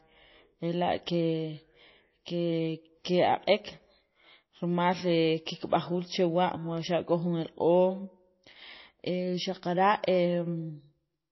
ela' ke ke ke'aq'ek rimal he kikb'ajuul chewa' wa xa' k'o jun elq'om, xaqara' he